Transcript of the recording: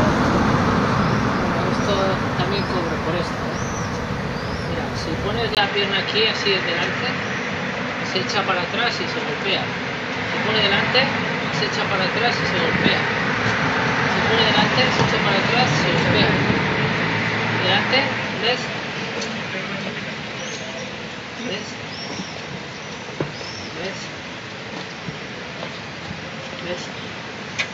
esto también cobro por esto. ¿eh? Mira, si pones la pierna aquí, así delante, se echa para atrás y se golpea. Se pone delante, se echa para atrás y se golpea. Se pone delante, se echa para atrás, Y se golpea. Delante, ¿ves? ¿Ves? ¿Ves? ¿Ves?